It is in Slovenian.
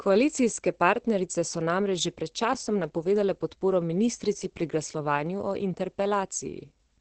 Koalicijske partnerice so namreč že pred časom napovedale podporo ministrici pri glasovanju o interpelaciji.